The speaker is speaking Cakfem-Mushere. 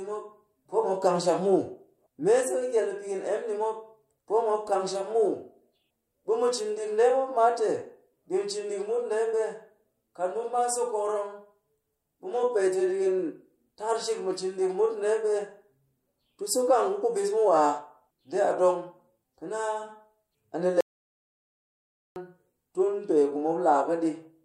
mop, poo mop kang shak muw. Mee se ka kyel a pikin em ni mop, poo mop kang shak muw. Ɓe mu cin ɗik ndee mop mbaa te ɗikin cin ɗik mut ndee ɓe, kat mop mbaa so kokorong, ɓe mop pee te dikin takarshik mu cin ɗik mut ndee ɓe tu so kang ku kubis muww aa? Ndee a dong. Ka naa, a ni tun pee ku mop laa ka ɗi.